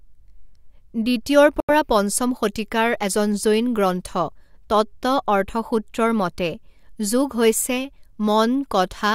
দ্বিতীয়ৰ পৰা পঞ্চম শতিকাৰ এখন জৈন গ্ৰন্থ তত্ত্বঅৰ্থসূত্ৰৰ মতে যোগ হৈছে মন, কথা